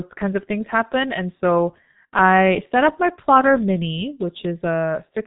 kinds of things happen. And so, I set up my plotter mini, which is a six